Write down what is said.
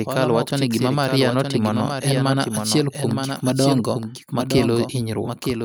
Ohala ma ok chik Sirkal wacho ni gima Maria notimono en mana achiel kuom gik madongo ma kelo